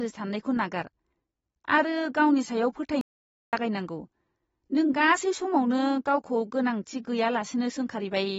साननायखौ नागार आरो गावनि सायाव फोथायनो जागायनांगौ। नों गासै समावनो गावखौ गोनांथि गैयालासेनो सोंखारिबाय